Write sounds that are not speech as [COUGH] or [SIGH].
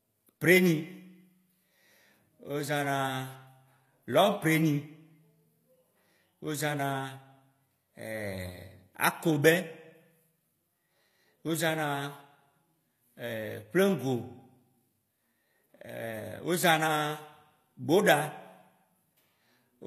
preni, o zã na, lɔŋ preni, o zã na [HESITATION] akobɛ, o zã na [HESITATION] ƒlẽgu, [HESITATION] o zã na gboɖa,